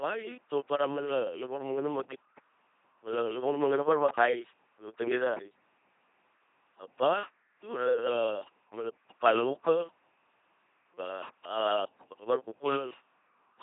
pa i to pa ra mana lavur managana magit, ula, lavur mangana varvakai ina vatang ia dari. A pa ure ra, mana paluka, bea a varkukul,